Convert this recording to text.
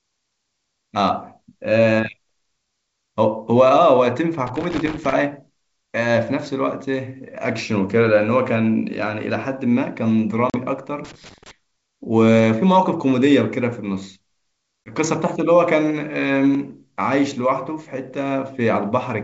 اه آه، هو هو اه هو تنفع كوميدي وتنفع ايه آه في نفس الوقت إيه، اكشن وكده لان هو كان يعني الى حد ما كان درامي اكتر وفي مواقف كوميديه وكده في النص القصة بتاعته اللي هو كان آم، عايش لوحده في حتة في على البحر